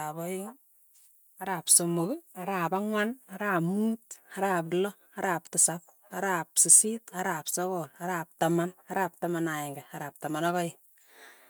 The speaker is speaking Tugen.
ap aeng', ara'ap somok, ara'ap, arap ang'wan, ara'ap muut, ara'ap loo, ara'ap tisap, ara'ap, sisiit, ara'ap sogol, ara'ap taman, ara'ap taman ak aeng'e, ara'ap taman ak aeng'.